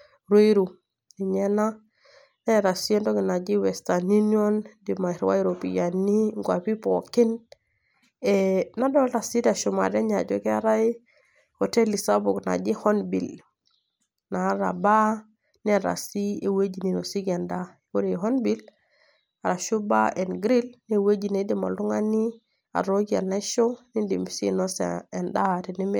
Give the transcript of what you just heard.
ruiru. Ninye ena neata sii entoki naji western union, indim airuwai iropiani inkwapi pooki. Nadolita sii teshumata enye ajo keatai hoteli sapuk naji Hornbill, naata bar, neata sii ewueji neinosieki endaa . Ore ine neji Hornbill ashu bar and grill naa ewueji naidim oltung'ani atookie enaisho niindim ainosa endaa tenimira